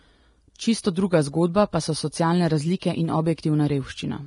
Čisto druga zgodba pa so socialne razlike in objektivna revščina.